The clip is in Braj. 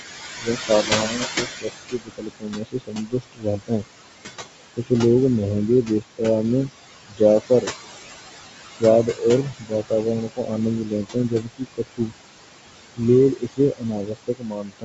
Ya saadharan aur srshti vikaas mein se santusht rahate hain. Kuchh log mahange restro mein jaakar svaad aur vatavaran ko aanand let hai. Jabake kachhu log ise anavashyak maante